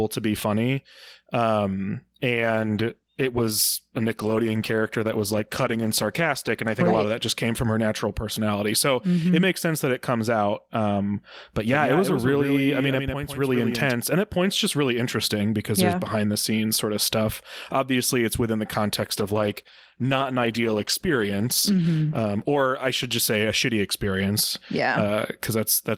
to be funny. Um, and it was a Nickelodeon character that was like cutting and sarcastic, and I think right. a lot of that just came from her natural personality. So mm-hmm. it makes sense that it comes out. Um, but yeah, it was a really, I mean, at points really intense, and at points just really interesting because yeah. there's behind the scenes sort of stuff. Obviously, it's within the context of like not an ideal experience, mm-hmm. um, or I should just say a shitty experience. Yeah, because uh, that's that's